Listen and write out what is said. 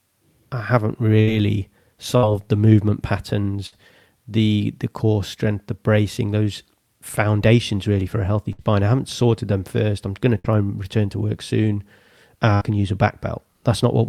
I haven't really solved the movement patterns, the the core strength, the bracing, those foundations really for a healthy spine. I haven't sorted them first. I'm going to try and return to work soon. Ah, I can use a back belt. That's not what